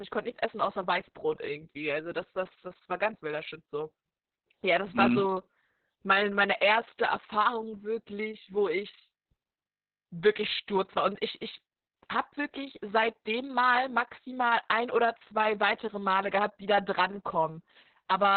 Ich konnte nichts essen außer Weißbrot irgendwie. Also das, das, das war ganz wilder Shit so. Ja, das war mhm. so meine, meine erste Erfahrung wirklich, wo ich wirklich sturz war. Und ich, ich habe wirklich seitdem mal maximal ein oder zwei weitere Male gehabt, die da dran kommen. Aber